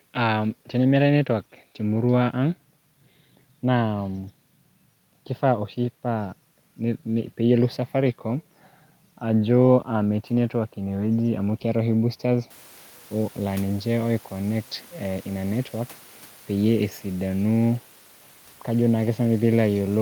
Ah tenemeeta netwak temurua ang',naa kifaa oshi pa peyiolou safaricom, ajo ah amitii netwak inewueji. Amu keetae oshi boosters la ninche oi connect e ina netwak, peyie esidanu, kajo naake sinanu pilo ayiolou